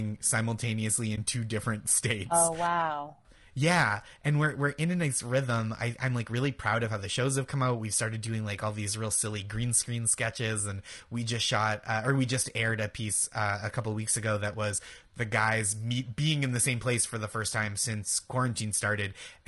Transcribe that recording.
simultaneously in two different states. Oh wow. Yeah, and we're we're in a nice rhythm. I, I'm like really proud of how the shows have come out. We've started doing like all these real silly green screen sketches, and we just shot uh, or we just aired a piece uh, a couple weeks ago that was the guys meet being in the same place for the first time since quarantine started